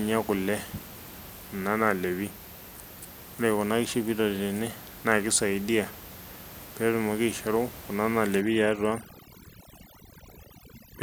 ninye kule nena naalepi. ore kuna kishu pee itoti tene naa kisaidia pee etumoki aishoru kuna naalepi tiatua ang pe